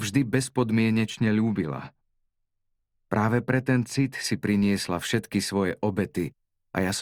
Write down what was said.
vždy bezpodmienečne ľúbila. Práve pre ten cit si priniesla všetky svoje obety a ja som